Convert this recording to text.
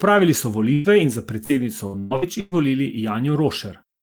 Opravili so volitve in za predsednico vnovič izvolili Janjo Rošer.